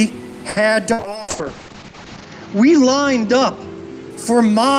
had to offer. We lined up for